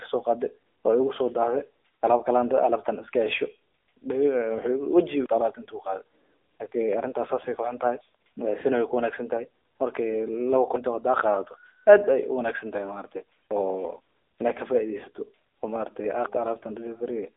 kasoqaday wa igu sodahday alab an dalbaday alabta iska cisho wijiga duuftay alabta marak arinta sas ayay kuxuntahay sina wey kuficantaahy marki labo kuun hada qadato ad ayay u wanagsantahay o ina kafaidheysato o maragtay a qabato alabtan delivery